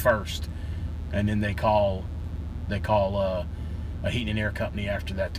first, and then they call, they call uh, a heating and air company after that to